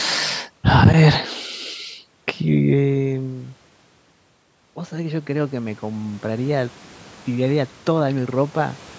A ver. Que, em, vos sabés que yo creo que me compraría, tiraría toda mi ropa,